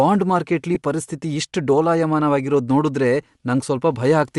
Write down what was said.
Bond ಮಾರ್ಕೆಟ್ಲಿ ಪರಿಸ್ಥಿತಿ ಇಷ್ಟ್ ಡೋಲಾಯಮಾನವಾಗಿರೋದ್ ನೋಡುದ್ರೆ ನಂಗ್ ಸ್ವಲ್ಪ ಭಯ ಆಗ್ತಿದೆ.